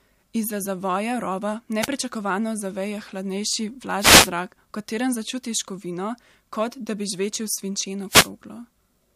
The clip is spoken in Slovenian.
Izza zavoja rova nepričakovano zaveje hladnejši, vlažen zrak, v katerem začutiš kovino, kot da bi žvečil svinčeno kroglo.